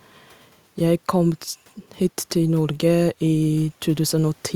Jeg kom ts hit til Norge i to tusen og